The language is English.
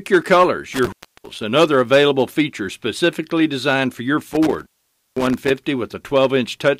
your colors, and other available features specifically designed for your Ford. 150 with a 12 inch